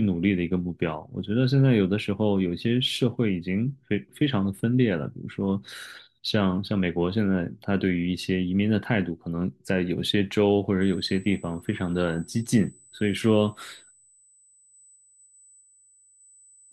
努力的一个目标。我觉得现在有的时候，有些社会已经非非常的分裂了，比如说像像美国现在，它对于一些移民的态度，可能在有些州或者有些地方非常的激进，所以说。